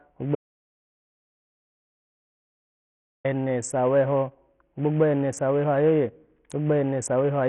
gbogbo gbogbo-ene saweho, gbogbo ene saweho ayoye, gbogbo ene saweho